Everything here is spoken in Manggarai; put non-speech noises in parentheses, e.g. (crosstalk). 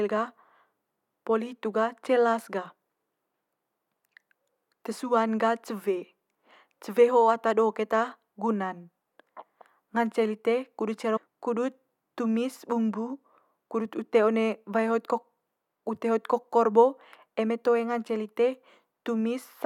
gah, poli hitu gah cela's gah. Te suan gah cewe, cewe ho ata do keta guna'n, ngance lite kudu cero kudut tumis bumbu kudut ute one wae hot (unintelligible) ute hot kokor bo eme toe ngance lite tumis